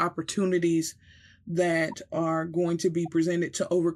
opportunities that are going to be presented to overcome